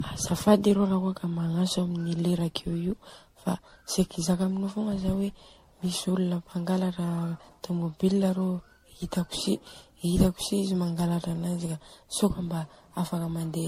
Azafady arô rakôa ka magnantso amin'ny lera akeo io fa seky izaka aminô fogna Zao hoe. Misy olona mpangalatra tomobile arô itako si itako si izy mpangalatra ananjy.. itako si izy mangalatra ananjy ka sô ka mba afaka mandeha